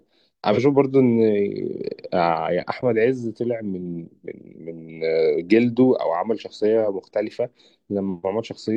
انا بشوف برضو ان آه، يعني احمد عز طلع من من من آه، جلده او عمل شخصية مختلفة لما عمل شخصية